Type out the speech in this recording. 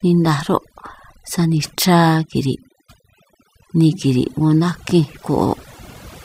ninaj ro', sani chra kiri' ni kiri' 'ngo nakinj ko'o',